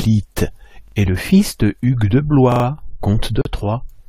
Champlitte est le fils de Hugues de Blois, comte de Troyes.